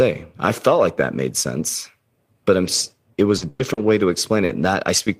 say. I felt like that made sense but I'm it was a different way to explain it. And that I speak